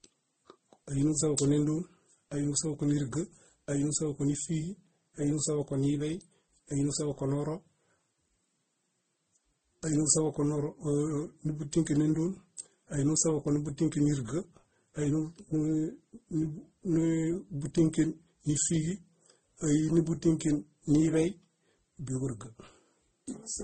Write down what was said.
ái niġuseḃoko néndon, ái niġuseḃoko níriga, ái niġuseḃoko nífiġi, ái niġuseḃokoniḃey, ái niġuseḃokoro, ái niġuseḃoko níḃutĩkenendon, ái niġuseḃoko níḃutĩkeníriga, ái nii- butĩkenífiġi, ái níḃutĩken niḃey, bíġuriġa.